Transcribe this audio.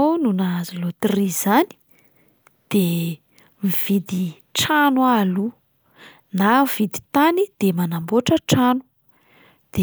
no nahazo loteria izany de mividy trano aho aloha na mividy tany de manamboatra trano,